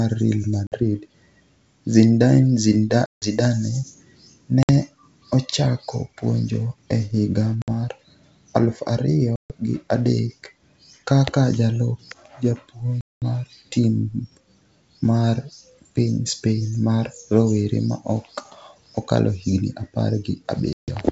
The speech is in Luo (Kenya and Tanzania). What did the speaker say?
mar Real Madrid Zinedine Zidane ne ochako puonjo e higa mar aluf ariyo gi adek kaka jalup japuonj mar timb mar piny Spain mar rowera ma ok okalo higni apar gi abiriyo